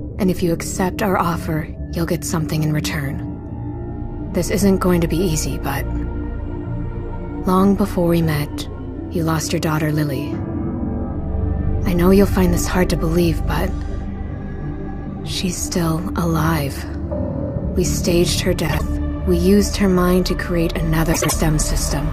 And if you accept our offer, you'll get something in return. This isn't going to be easy, but... Long before we met, you lost your daughter, Lily. I know you'll find this hard to believe, but... She's still alive. We staged her death. We used her mind to create another STEM system